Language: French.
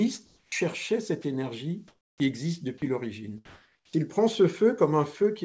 alchimistes cherchaient cette énergie qui existe depuis l'origine. S'il prend ce feu comme un feu qui